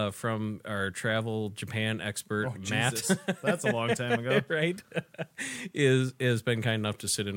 from our travel Japan expert oh, Matt. That's a long time ago, right? is has been kind enough to sit in